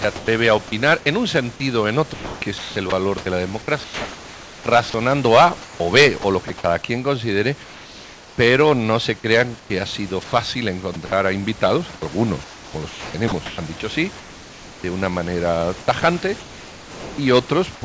atreve a opinar en un sentido o en otro, que ese es el valor de la democracia, razonando A o B o lo que cada quien considere, pero no se crean que ha sido fácil encontrar a invitados, algunos como los que tenemos han dicho sí, de una manera tajante eh, y otros